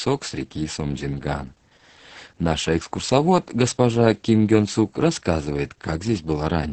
песок с реки Сомджинган. Наша экскурсовод, госпожа Ким Гён Сук, рассказывает, как здесь было раньше.